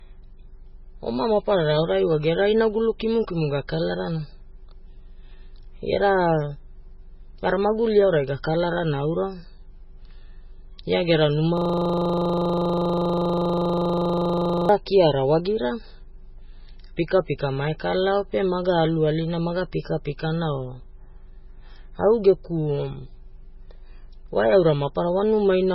Oma maparara aorai wa gera inagulu kimukimu gakalarana. Gera era maguli aorai gakalarana aura, ia gera numa Ora kiara wagira, pikapika maekalaao pe maga alu alina maga pikapikana o. Au geku waeaura maparara wanuma